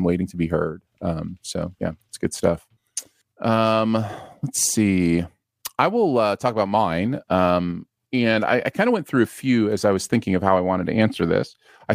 waiting to be heard um, so yeah it's good stuff um, let's see i will uh, talk about mine um, and i, I kind of went through a few as i was thinking of how i wanted to answer this i